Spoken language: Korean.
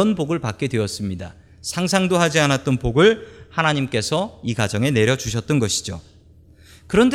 복을 받게 되었습니다. 상상도 하지 않았던 복을 하나님께서 이 가정에 내려주셨던 것이죠. 그런데